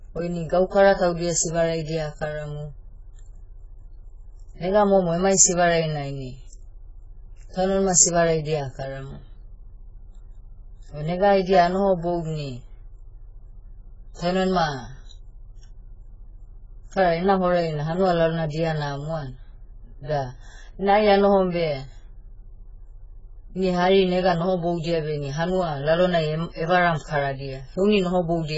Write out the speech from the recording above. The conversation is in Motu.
O ini gaukara taudia sivaraidia akaramu. Nega momo emai sivarai na ini, taunmanima sivaraidia akaramu. O nega aidia anohoboum ni, taunimanima, kara ina horai na hanua lalona dia namo an, da. Ina ai anohom beh, ini hari nega nohoboudia beh ini hanua lalonai em- evaram karadia. Heuni nohoboudia